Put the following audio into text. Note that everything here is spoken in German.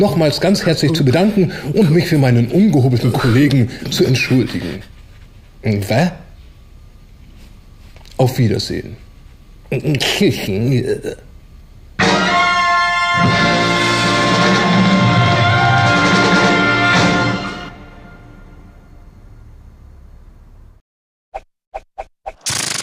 nochmals ganz herzlich zu bedanken und mich für meinen ungehobelten Kollegen zu entschuldigen. Was? Auf Wiedersehen. Kirchen.